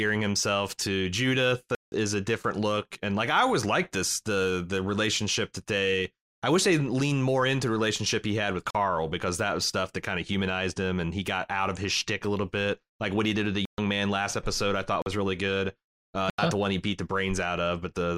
himself to Judith is a different look. And like, I always liked this, the, the relationship that they, I wish they leaned more into the relationship he had with Carl because that was stuff that kind of humanized him and he got out of his shtick a little bit. Like what he did to the young man last episode, I thought was really good. Uh, Not the one he beat the brains out of, but the